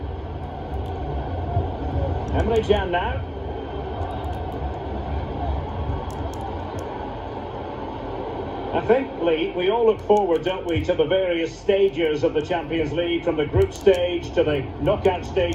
Emre Can now. I think, Lee, we all look forward, don't we, to the various stages of the Champions League, from the group stage to the knockout stages.